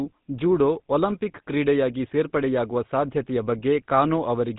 judo Olympic ಕ್ರೀಡೆಯಾಗಿ ಸೇರ್ಪಡೆಯಾಗುವ ಸಾಧ್ಯತೆಯ ಬಗ್ಗೆ ಕಾನೋ ಅವರಿಗೆ